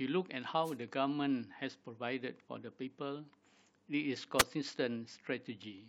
you look at how the Government has provided for the people it is consistent strategy